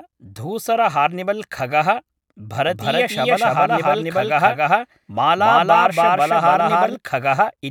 धूसरहार्न्बिल्खगः, भरतीयशबलहार्न्बिल्खगः, मालाबार्शबलहार्न्बिल्खगः,